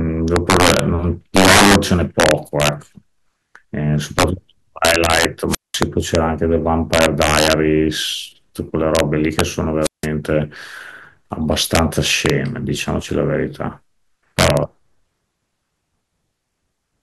mm, dopo eh, non- di horror ce n'è poco, ecco. Eh, soprattutto Twilight, sì, poi c'era anche The Vampire Diaries, tutte quelle robe lì che sono veramente abbastanza sceme, diciamoci la verità. Però